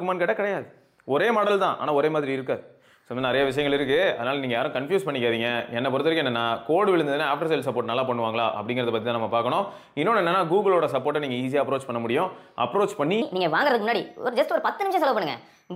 இருக்குமான்னு கேட்டால் கிடையாது ஒரே மாடல் தான் ஆனால் ஒரே மாதிரி இருக்காது ஸோ நிறைய விஷயங்கள் இருக்குது அதனால் நீங்கள் யாரும் கன்ஃபியூஸ் பண்ணிக்காதீங்க என்னை பொறுத்த வரைக்கும் என்னென்னா கோடு விழுந்ததுன்னா ஆஃப்டர் சேல் சப்போர்ட் நல்லா பண்ணுவாங்களா அப்படிங்கிறத பற்றி தான் நம்ம பார்க்கணும் இன்னொன்று என்னென்னா கூகுளோட சப்போர்ட்டை நீங்கள் ஈஸியாக அப்ரோச் பண்ண முடியும் அப்ரோச் பண்ணி நீங்கள் வாங்குறதுக்கு முன்னாடி ஒரு ஜஸ்ட் ஒரு பத்து நிமிஷம் செலவு பண்ணுங்கள்